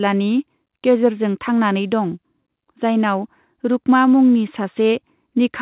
गेजेरजों थांनानै दं, जायनाव रुक्मा मुंनि सासे